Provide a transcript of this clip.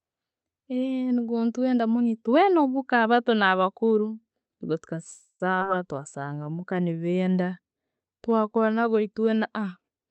Niigo twenda muno muka abato na'bakuru, tukazarwa twasanga muka nigo benda twakura nabo eitwena,